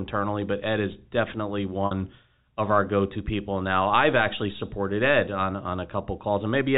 internally, but Ed is definitely one of our go-to people now. I've actually supported Ed on on a couple calls and maybe